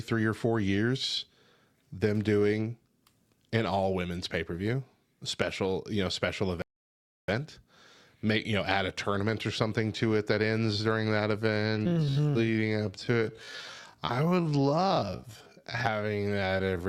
three or four years them doing an all women's pay per view special, you know, special event. Make you know, add a tournament or something to it that ends during that event, mm-hmm. leading up to it. I would love having that every